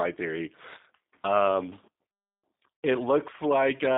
my theory. Um, it looks like